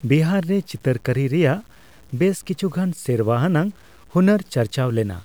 ᱵᱤᱦᱟᱨ ᱨᱮ ᱪᱤᱛᱟᱹᱨ ᱠᱟᱹᱨᱤ ᱨᱮᱭᱟᱜ ᱵᱮᱥ ᱠᱤᱪᱷᱩᱜᱟᱱ ᱥᱮᱨᱣᱟ ᱟᱱᱟᱜ ᱦᱩᱱᱟᱹᱨ ᱪᱟᱨᱪᱟᱣ ᱞᱮᱱᱟ ᱾